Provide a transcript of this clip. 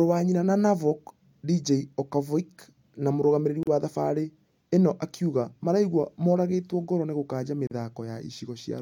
wa nyina na novak , djokovic na mũrũgamĩrĩri wa thabarĩ ino akĩuga maraigua mũragĩtwo ngoro nĩ gũkanja mĩthako ya icigo cia